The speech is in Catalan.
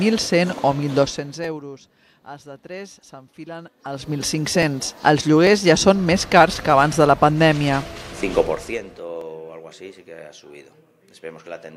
1.100 o 1.200 euros. Els de tres s'enfilen als 1.500. Els lloguers ja són més cars que abans de la pandèmia. 5% o algo así, sí que ha subido. Esperemos que la